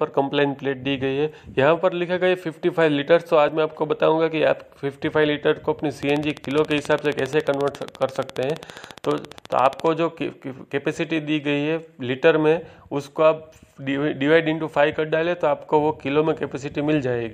पर complain plate दी गई है यहाँ पर लिखा गया है फाइव लीटर तो आज मैं आपको बताऊंगा कि आप फिफ्टी फाइव लीटर को अपनी सी किलो के हिसाब से कैसे कन्वर्ट कर सकते हैं तो तो आपको जो कैपेसिटी दी गई है लीटर में उसको आप डिवाइड इंटू फाइव कर डालें तो आपको वो किलो में कैपेसिटी मिल जाएगी